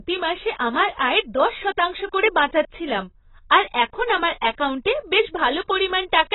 প্রতি মাসে আমার আয়ের দশ শতাংশ করে বাঁচাচ্ছিলাম আর এখন আমার অ্যাকাউন্টে বেশ ভাল পরিমাণ টাকাই